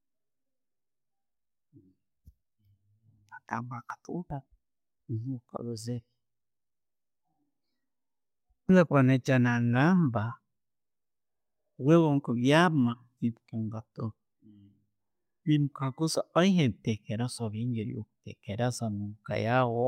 Bwaraija na'ngamba nti wewe, nemukaguuza oyine ebitekerezo omuka waawe